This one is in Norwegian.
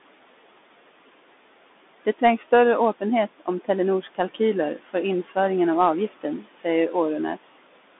- Det trengs større åpenhet om Telenors kalkyler for innføringen av avgiften, sier Aarønæs.